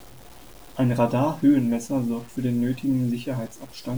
Ein Radar-Höhenmesser sorgt für den nötigen Sicherheitsabstand